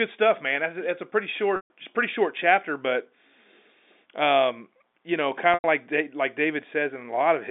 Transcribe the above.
good stuff, man. That's a, that's a pretty short, pretty short chapter, but um, you know, kind like like David says in a lot of